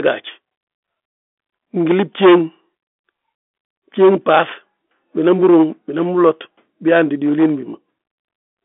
gaaj, ngili bjéeŋ, bjéeŋ baaŧ, binan biruŋ binanbi lot, biyaanti diwilin bi ma;